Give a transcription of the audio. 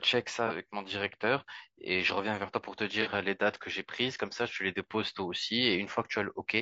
check ça avec mon directeur et je reviens vers toi pour te dire euh, les dates que j'ai prises, comme ça tu les déposes toi aussi et une fois que tu as le OK,